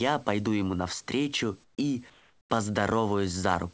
я пойду ему навстречу и поздороваюсь за